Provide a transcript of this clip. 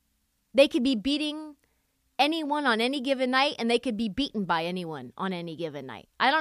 They could be beating anyone on any given night and they could be beaten by anyone on any given night. I don't